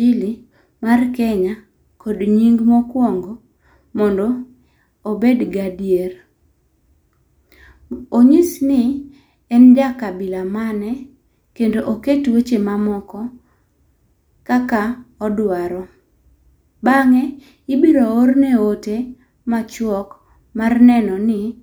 injili mar Kenya kod nying mokwongo mondo obed gadier. Onyis ni, en ja kabila mane, kendo oket weche mamoko kaka odwaro. Bang'e, ibiro orne ote machuok mar nenoni